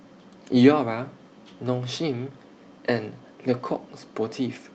Iora Nong Shim and Le Coq Sportif